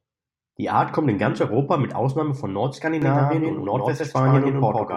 Die Art kommt in ganz Europa mit Ausnahme von Nordskandinavien und Nordwestspanien und Portugal.